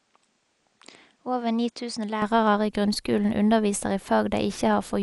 Over ni tusen lærarar i grunnskulen underviser i fag dei ikkje har